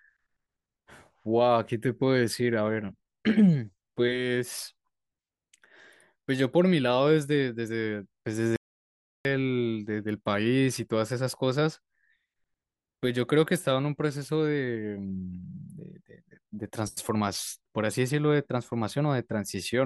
Wow, ¿qué te puedo decir? A ver, pues, pues yo por mi lado, desde, desde, pues desde del, de- del país y todas esas cosas. Pues yo creo que estaba en un proceso de, mm, de, de, de transformas- por así decirlo, de transformación o de transición,